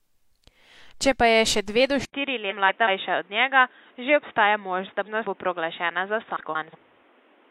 Če pa je še dve do štiri leta mlajša od njega, že obstaja možnost, da bo proglašena za sanjsko.